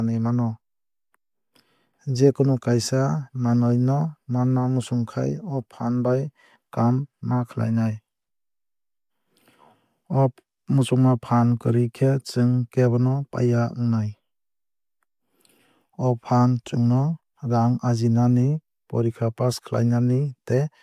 manwui mano. Je kunu kaisa manwui no manna muchungkhai o phaan bai kaam ma khlainai. O muchungma phaan kwrwui khe chwng kebo no paiya wngnai. O phaan chwng no raang ajinani porokha pass khlainani tei